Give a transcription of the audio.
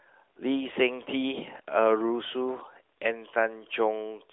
Lee Seng Tee Arasu and Tan Choh